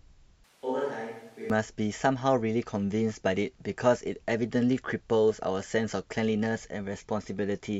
over time we must be somehow really convinced by it because it evidently cripples our sense of cleanliness and responsibility